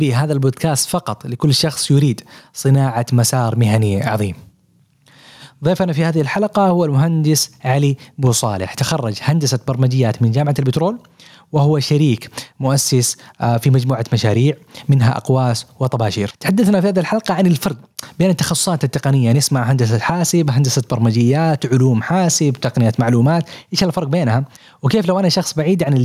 تنبيه هذا البودكاست فقط لكل شخص يريد صناعه مسار مهني عظيم ضيفنا في هذه الحلقة هو المهندس علي بوصالح تخرج هندسة برمجيات من جامعة البترول وهو شريك مؤسس آه، في مجموعة مشاريع منها أقواس وطباشير تحدثنا في هذه الحلقة عن الفرق بين التخصصات التقنية نسمع هندسة حاسب هندسة برمجيات علوم حاسب تقنية معلومات إيش الفرق بينها وكيف لو أنا شخص بعيد عن